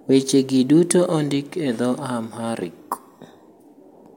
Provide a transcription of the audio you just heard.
Wechegi duto ondik e dho - Amharic.